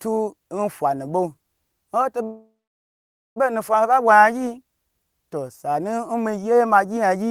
nfa nu bo nho to bo nufan hobo bwa yan gyi to osanu miye ma gyi yan gyi